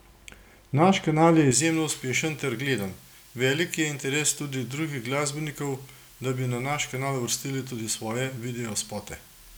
Naš kanal je izjemno uspešen ter gledan, velik je interes tudi drugih glasbenikov, da bi na naš kanal uvrstili tudi svoje videospote.